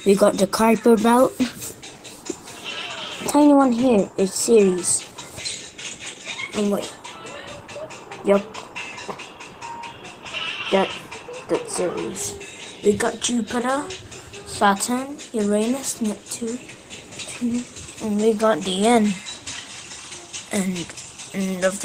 We got the Kuiper Belt. tiny one here is Ceres. And wait. Yup. That, that Ceres. We got Jupiter, Saturn, Uranus, Neptune. And we got the end. And end of the